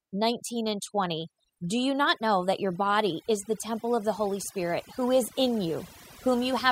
19 and 20. Do you not know that your body is the temple of the Holy Spirit who is in you, whom you have